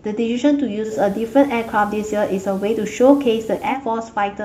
the decision to use a different aircraft this year is a way to showcase the air force fighter